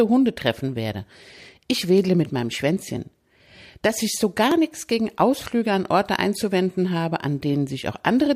Hunde treffen werde. Ich wedle mit meinem Schwänzchen. Dass ich so gar nichts gegen Ausflüge an Orte einzuwenden habe, an denen sich auch andere